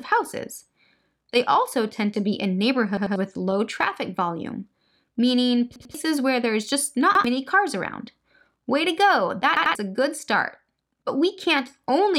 of houses. They also tend to be in neighborhoods with low traffic volume, meaning places where there's just not many cars around. Way to go! That is a good start. But we can't only